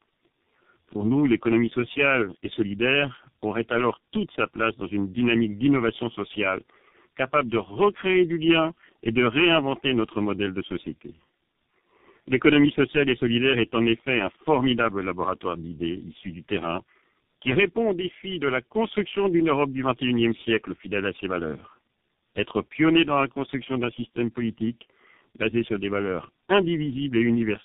Pour nous, l'économie sociale et solidaire aurait alors toute sa place dans une dynamique d'innovation sociale capable de recréer du lien et de réinventer notre modèle de société. L'économie sociale et solidaire est en effet un formidable laboratoire d'idées issues du terrain qui répond aux défis de la construction d'une Europe du XXIe siècle fidèle à ses valeurs être pionnier dans la construction d'un système politique basé sur des valeurs indivisibles et universelles